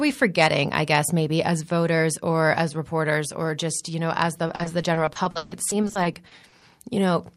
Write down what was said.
we forgetting i guess maybe as voters or as reporters or just you know as the as the general public it seems like you know